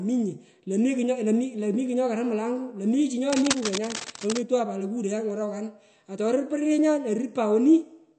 mominye lo mikugh nyo karung mulango lo mi chi nyomi kukenyan kukukudonyan nyongorokanu attorir pororyenyan orupan woni